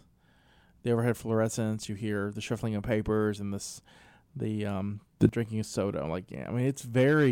the overhead fluorescence. You hear the shuffling of papers and this the um the drinking of soda. like, yeah, I mean, it's very